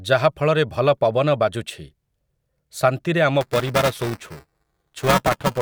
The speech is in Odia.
ଯାହାଫଳରେ ଭଲ ପବନ ବାଜୁଛି । ଶାନ୍ତିରେ ଆମ ପରିବାର ଶୋଉଛୁ, ଛୁଆ ପାଠ